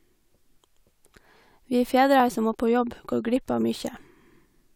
Vi fedrar som må på jobb går glipp av mykje.